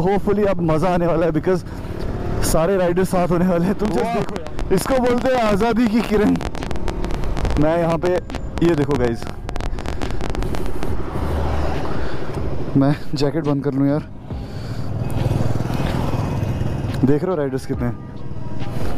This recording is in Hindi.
होपफुली अब मज़ा आने वाला है बिकॉज सारे राइडर्स साथ होने वाले हैं तुम जस्ट देखो इसको बोलते हैं आज़ादी की किरण मैं यहाँ पे ये देखो गाइज मैं जैकेट बंद कर लूँ यार देख रहे हो राइडर्स कितने